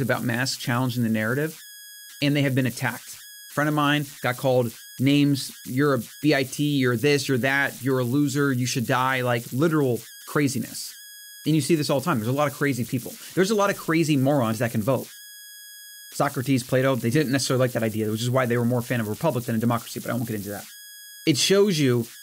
about masks challenging the narrative and they have been attacked. A friend of mine got called names you're a bit you're this you're that you're a loser you should die like literal craziness and you see this all the time there's a lot of crazy people there's a lot of crazy morons that can vote socrates plato they didn't necessarily like that idea which is why they were more a fan of a republic than a democracy but i won't get into that it shows you